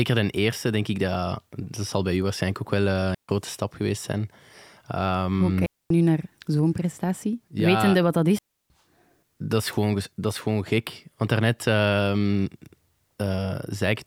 de eerste, denk ik, dat, dat zal bij u waarschijnlijk ook wel eh, grote stap geweest zijn. Ehm, Hoe kijk nu naar zo'n prestatie? Wetende wat dat is? Dat is gewoon, dat is gewoon gek. Want daarnet ehm, eh, zei ik het